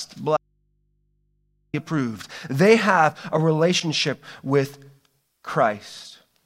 approved. They have a relationship with Christ.